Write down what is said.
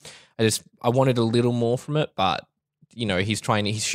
I just, I wanted a little more from it, but you know, he's trying, he's shooting